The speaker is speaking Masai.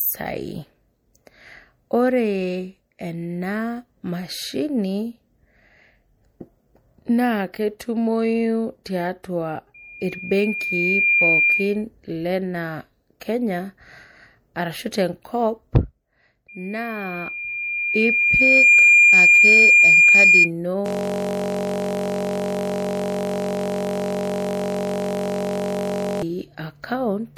mpisai ore ena mashini naketumoi tiatua mbenki mpooki ena kenya na ipik ake enkadi ino natui account